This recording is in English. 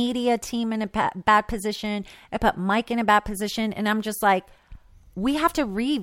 media team in a bad position. It put Mike in a bad position. And I'm just like, we have to